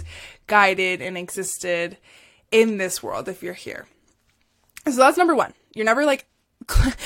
guided and existed in this world if you're here. So that's number one. You're never like,